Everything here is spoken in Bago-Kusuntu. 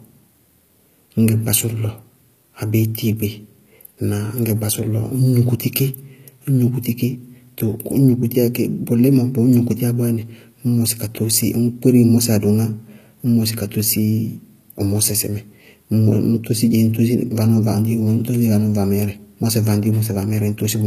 ñ gɛ gbasʋlʋlɔɔ abéé tiigbé, ñ gɛ gbasʋlʋlɔɔ, ññ nukuti kí, ñ nukutiyá kí, bʋ límɔ mɔɔ ñ nukutiyá bɔɔyɛ nɩ ññ mɔsɩ ka tósi, ññ kpéri ŋ mɔsɛ adoŋá ññ mɔsɩ ka tósi ŋ mɔsɛ sí mɛ ññ tósi dzé ññ tósi vanɔɔ vaŋdiwo ññ tósi vanɔɔ ba mɛɛrɛ, mɔsɛ vaŋdiwo mɔsɛ vamɛɛrɛ, ññ tósi